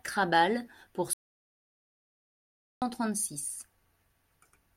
Krabal, pour cent trente-six.